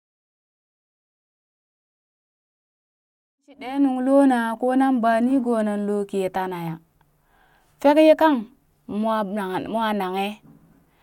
na bala dee aa, nan shii ɗee nuŋ loo na koo nan ba nigoo nan lo kiye tanaa ya, fek ye kan mo nang mwa nanghe,